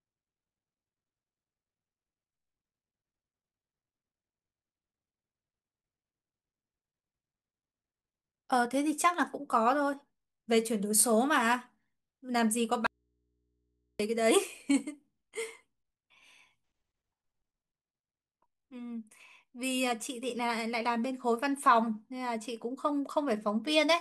ờ, thế thì chắc là cũng có thôi. Về chuyển đổi số mà. Làm gì có báo về cái đấy. Ừ. Vì à, chị thì là lại làm bên khối văn phòng nên là chị cũng không không phải phóng viên đấy